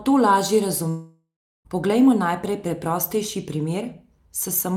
to lažje razumeli, poglejmo najprej preprostejši primer s samo